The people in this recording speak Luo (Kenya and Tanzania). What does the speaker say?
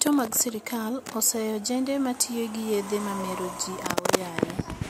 mag sirkal oseyo ojede matiyo gi yedhe mameroji aoyaye